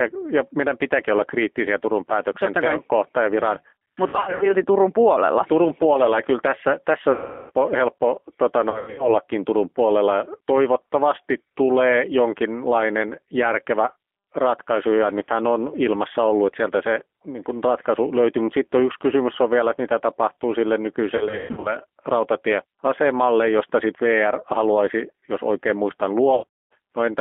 ja meidän pitääkin olla kriittisiä Turun päätöksenteon kohtaan ja viran mm. Mutta aina silti Turun puolella. Turun puolella ja kyllä tässä, tässä helppo, helppo tota noin, niin ollakin Turun puolella. Toivottavasti tulee jonkinlainen järkevä ratkaisu ja nythän on ilmassa ollut, että sieltä se niin kuin ratkaisu löytyy. Mutta sitten yksi kysymys on vielä, että mitä tapahtuu sille nykyiselle isolle rautatieasemalle, josta sitten VR haluaisi, jos oikein muistan, luopua. No entä